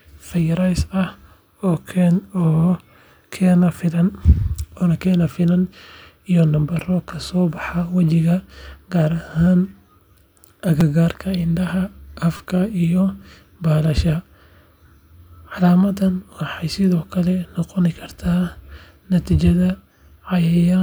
fayras ah oo keena finan iyo nabaro ka soo baxa wajiga, gaar ahaan agagaarka indhaha, afka iyo baalasha. Calaamadahaan waxay sidoo kale noqon karaan natiijada cayayaan